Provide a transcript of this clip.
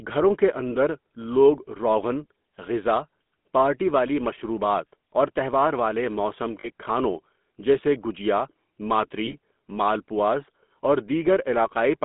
گھروں کے اندر لوگ روغن، غذا، پارٹی والی مشروبات اور تہوار والے موسم کے کھانوں جیسے گوجیا، ماتری، مالپواس اور دیگر علاقائی